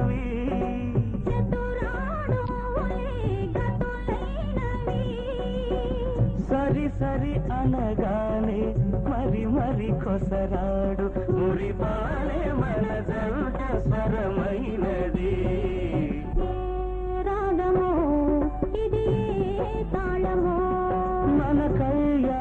సరి సరి అనగానే మరి మరి కొసరాడు మురిపాలే మనదంట కళ్యాణ